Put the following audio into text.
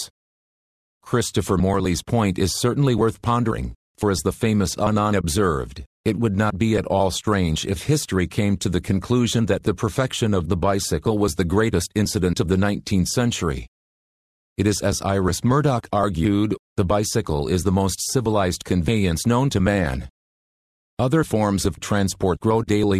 Christopher Morley's point is certainly worth pondering, for as the famous Anon observed, it would not be at all strange if history came to the conclusion that the perfection of the bicycle was the greatest incident of the 19th century. It is as Iris Murdoch argued, the bicycle is the most civilized conveyance known to man. Other forms of transport grow daily